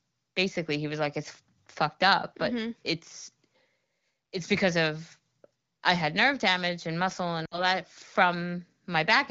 basically, he was like, It's fucked up, but mm-hmm. it's it's because of I had nerve damage and muscle and that from my back